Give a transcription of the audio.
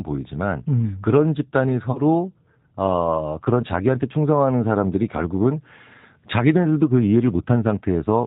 보이지만 음. 그런 집단이 서로 어 그런 자기한테 충성하는 사람들이 결국은 자기네들도 그 이해를 못한 상태에서